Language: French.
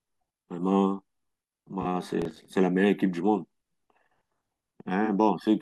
Vraiment, Bah, c'est c'est la meilleure équipe du monde. Hein, bon, ceux